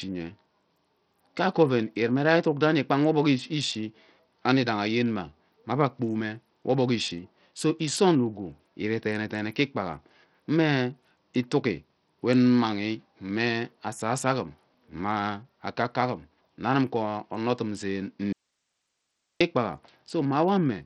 enye kaeke oven irume zei etuk ranye kpang wo ogbog ishi ano idahi ayema eme ebe kpowome wo ogbog ishi so ise ono ugwu ire deene ke ikpaha mine itigi we ammanghi ke asaso aghum ama akaka aghum nne anum akwa onodum zeen inik ikpaha so mmaeweme